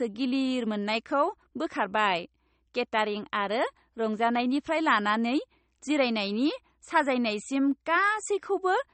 गिलिर मोननायखौ बोखारबाय, केटारिं आरो रंजानायनिफ्राय लानानै जिरायनायनि साजायनायसिम, गासैखौबो